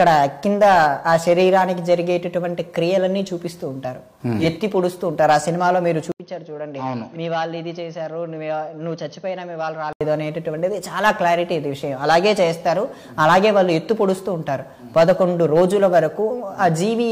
కింద ఆ శరీరానికి జరిగేటటువంటి క్రియలన్నీ చూపిస్తూ ఉంటారు ఎత్తి పొడుస్తూ ఉంటారు ఆ సినిమాలో మీరు చూపించారు చూడండి మీ వాళ్ళు ఇది చేశారు నువ్వు చచ్చిపోయినా మీ వాళ్ళు రాలేదు అనేటటువంటిది చాలా క్లారిటీ ఇది విషయం అలాగే చేస్తారు అలాగే వాళ్ళు ఎత్తు పొడుస్తూ ఉంటారు పదకొండు రోజుల వరకు ఆ